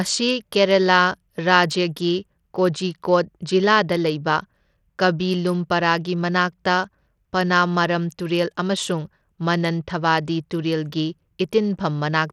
ꯃꯁꯤ ꯀꯦꯔꯥꯂꯥ ꯔꯥꯖ꯭ꯌꯒꯤ ꯀꯣꯓꯤꯀꯣꯗ ꯖꯤꯂꯥꯗ ꯂꯩꯕ ꯀꯥꯕꯤꯂꯨꯝꯄꯔꯥꯒꯤ ꯃꯅꯥꯛꯇ ꯄꯅꯃꯥꯔꯝ ꯇꯨꯔꯦꯜ ꯑꯃꯁꯨꯡ ꯃꯅꯟꯊꯥꯕꯥꯗꯤ ꯇꯨꯔꯦꯜꯒꯤ ꯏꯇꯤꯟꯐꯝ ꯃꯅꯥꯛꯇꯒꯤ